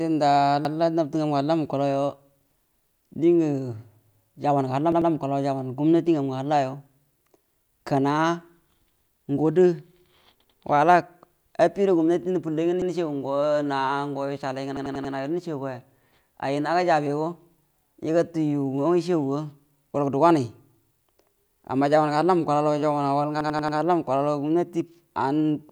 nda halla nabtə nganu ngə halla mukulau yo dingə gabah nga halla mukulau jaban ngə gumnati ngamu ngə hallay kəna-ngudə-wala afido gumnatu nishagu ngo na shalai ngəhayudo nushagu goya aji ngə haga jabego igartu yugagu nga ishaguga gudugwaimai ammai jaban ngə halla mukulalau jaban awal halla mukulalau gumnati an